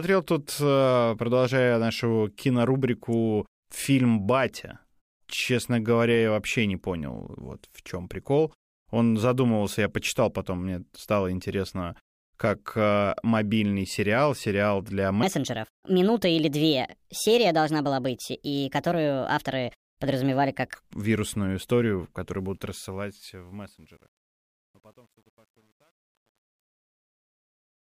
тут, э, продолжая нашу кинорубрику, фильм «Батя». Честно говоря, я вообще не понял, вот в чем прикол. Он задумывался, я почитал потом, мне стало интересно, как э, мобильный сериал, сериал для мессенджеров. Минута или две серия должна была быть, и которую авторы подразумевали как вирусную историю, которую будут рассылать в мессенджерах но потом что-то пошло не так, потом они хотели сериал,